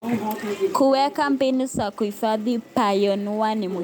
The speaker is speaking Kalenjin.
Kuweka mbinu za kuhifadhi bioanuwai ni